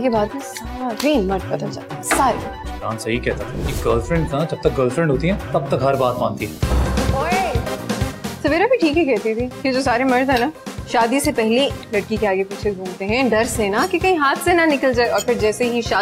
के बाद सारी मर्द बदल जाते हैं सारे सही कहता था गर्लफ्रेंड ना जब तक गर्लफ्रेंड होती है तब तक हर बात मानती है सवेरा भी ठीक ही कहती थी कि जो सारे मर्द है ना शादी से पहले लड़की के आगे पीछे घूमते हैं डर से ना कि कहीं हाथ से ना निकल जाए और फिर जैसे ही